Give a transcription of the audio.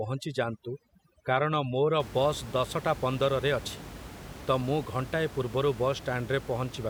ପହଞ୍ଚିଯାଆନ୍ତୁ, କାରଣ ମୋ'ର ବସ୍‌ ଦଶଟା ପନ୍ଦରରେ ଅଛି, ତ ମୁଁ ଘଣ୍ଟାଏ ପୂର୍ବରୁ ବସଷ୍ଟାଣ୍ଡରେ ପହଞ୍ଚିବାକୁ